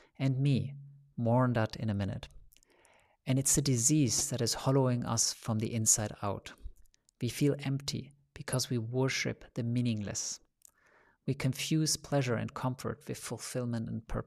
And me, more on that in a minute. And it's a disease that is hollowing us from the inside out. We feel empty because we worship the meaningless. We confuse pleasure and comfort with fulfillment and